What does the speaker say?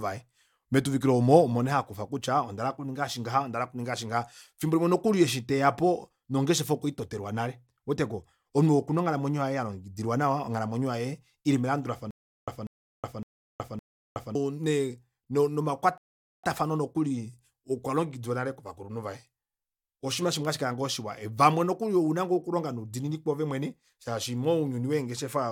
vaye metuvikilo nee omo omo nee hakufa kutya ondahala okuninga eshi ngaha ondahala okuninga eshingaha efimbo limwe nokuli eshi teyapo nongeshefa okwe itotelwa nale ouweteko omunhu oo okuna onghalamwenyo yalongekidilwa nawa onghalamwenyo ili melandulafano no- ne- no- ne nomakwatafano nokuli okwa longekidilwa nale kovakulunhu vaye oshiima shimwe hashi kala ngoo shiwa vamwe nokuli ouna ngoo okulonga noudiinini kwoove mwene shaashi mounyuni weengeshefa